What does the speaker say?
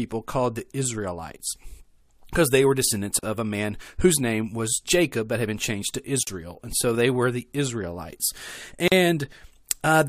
people called the Israelites because they were descendants of a man whose name was Jacob but had been changed to Israel, and so they were the Israelites, and uh,